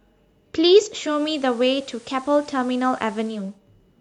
Please Show Me The Way to Keppel Terminal Avenue